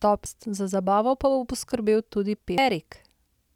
Vstop prost, za zabavo pa bo poskrbel tudi Erik!